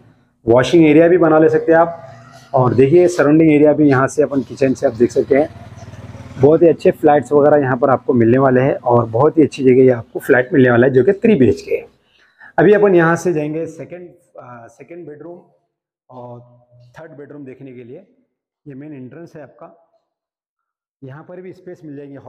washing area भी बना ले सकते हैं आप और देखिए सराउंडिंग एरिया भी यहाँ से अपन किचन से आप देख सकते हैं बहुत ही अच्छे फ्लैट्स वगैरह यहाँ पर आपको मिलने वाले हैं और बहुत ही अच्छी जगह ये आपको फ्लैट मिलने वाला है जो कि थ्री बी एच के है अभी अपन यहाँ से जाएंगे सेकेंड सेकेंड बेडरूम और थर्ड बेडरूम देखने के लिए ये मेन एंट्रेंस है आपका यहाँ पर भी स्पेस मिल जाएगी